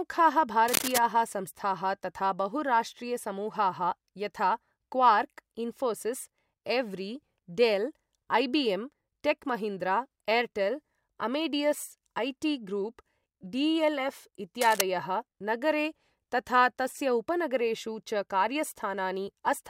प्रमुखाः भारतीयाः संस्थाः तथा बहुराष्ट्रियसमूहाः यथा क्वार्क्, इन्फोसिस्, एव्री, Dell, IBM, Tech Mahindra, Airtel, Amadeus IT group, डी.एल्.एऴ् इत्यादयः नगरे तथा तस्य उपनगरेषु च कार्यस्थानानि